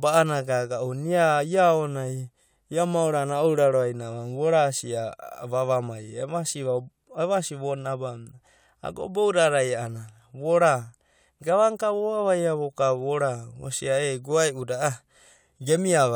ba’ana gaga mei ai ia aonai ai ia maora na ai vorasia evasi va onine abamuna vava mai, gava na ka vova vaia voka vora vosia ei goa euda,